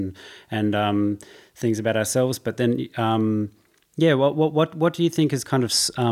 and, and um, things about ourselves, but then. Um, yeah, what, what what what do you think has kind of um,